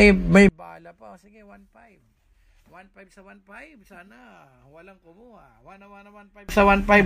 may, may bala pa. Sige, 1.5. 1.5 sa 1.5 sana walang kumuha 1 na 1.5 sa 1.5